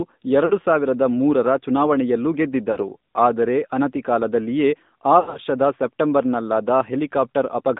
ಎರಡು ಸಾವಿರದ ಮೂರರ ಚುನಾವಣೆಯಲ್ಲೂ ಗೆದ್ದಿದ್ದರು, ಆದರೆ ಅನತಿಕಾಲದಲ್ಲಿಯೇ ಆ ವರ್ಷದ ಸೆಪ್ಟೆಂಬರ್ನಲ್ಲಾದ ಹೆಲಿಕಾಪ್ಟರ್